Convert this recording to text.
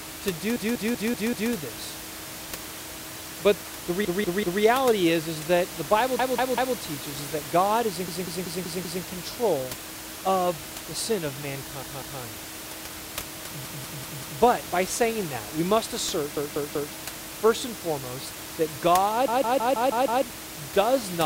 to do this. But the reality is, is that the Bible teaches is that God is in control of the sin of mankind. But by saying that, we must assert, first and foremost, that God does